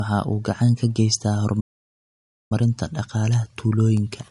waxa uu gacan ka geystaa horumarinta dhaqaalaha tuulooyinka.